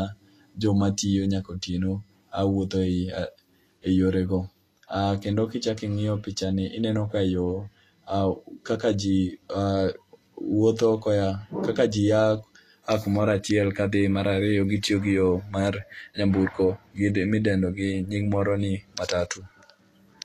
joma tiyo nyaka otieno wuotho e yore go, kendo kichaki ng'iyo picha gi ineno kaka ji wuotho koya kaka ji a kumora chiel ka dhi ar ariyo ,gitiyo gi yo mar nyamburko midendo gi nying' moro ni matatu